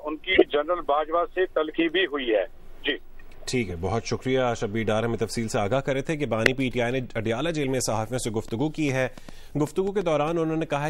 उनकी जनरल बाजवा से तलखी भी हुई है ठीक है बहुत शुक्रिया शब्बीर डार हमें तफसील से आगाह करे थे कि बानी पीटीआई ने अडियाला जेल में सहाफ़ियों से गुफ्तु की है गुफ्तु के दौरान उन्होंने कहा है